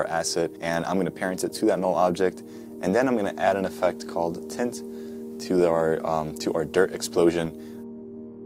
asset and I'm gonna parent it to that null object and then I'm gonna add an effect called tint to our, um, to our dirt explosion.